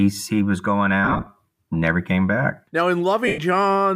he he was going out, never came back. Now in Loving John,